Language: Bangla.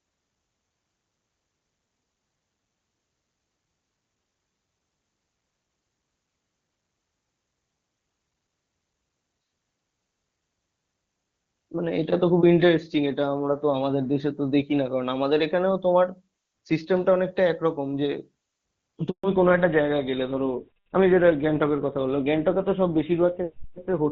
মানে এটা তো খুব ইন্টারেস্টিং এটা আমরা তো আমাদের দেশে তো দেখি না কারণ আমাদের এখানেও তোমার সিস্টেমটা অনেকটা একরকম যে তুমি কোনো একটা জায়গায় গেলে ধরো আমি যেটা গ্যাংটকের কথা বললাম গ্যাংটকে তো সব বেশিরভাগ ক্ষেত্রে